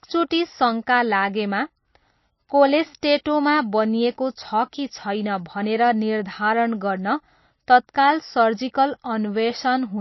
एकचोटि शङ्का लागेमा, कोलेस्टेटोमा बनिएको छ कि छैन भनेर निर्धारण गर्न तत्काल सर्जिकल अन्वेषण